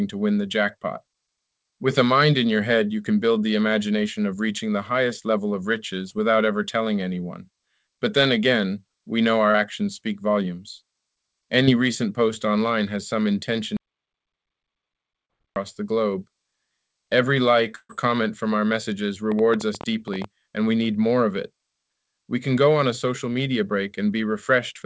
to win the jackpot. With a mind in your head, you can build the imagination of reaching the highest level of riches without ever telling anyone. But then again, we know our actions speak volumes. Any recent post online has some intention across the globe. Every like or comment from our messages rewards us deeply and we need more of it. We can go on a social media break and be refreshed for